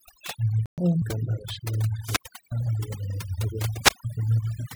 Shahaadooyinka dhalashada waxay caawinayaan hubinta caafimaadka.